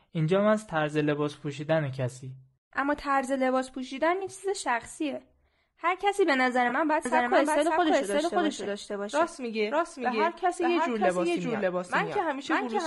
اینجا من از طرز لباس پوشیدن کسی اما طرز لباس پوشیدن یه چیز شخصیه هر کسی به نظر من باید سبک و استایل خودشو داشته باشه راست میگه به هر کسی یه جور لباسی میاد من که همیشه بلوز